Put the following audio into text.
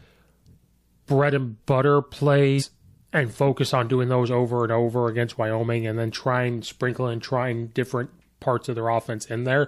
bread and butter plays and focus on doing those over and over against Wyoming and then trying sprinkling, trying different parts of their offense in there.